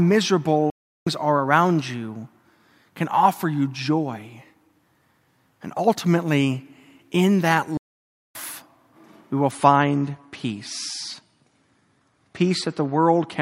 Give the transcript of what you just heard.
miserable things are around you, can offer you joy. And ultimately, in that love, we will find peace. Peace that the world